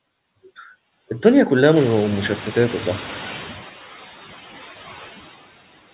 الدنيا كلها م- مشتتات يا صاحبي